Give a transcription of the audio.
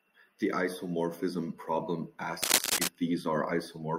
The isomorphism problem asks if these are isomorphic